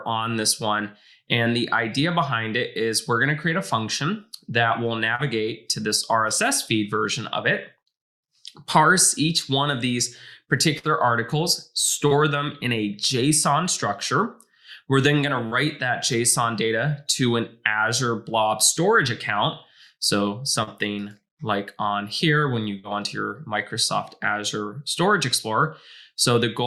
on this one. And the idea behind it is we're going to create a function that will navigate to this RSS feed version of it, parse each one of these particular articles, store them in a JSON structure. We're then going to write that JSON data to an Azure Blob storage account. So something like on here when you go onto your Microsoft Azure Storage Explorer. So the goal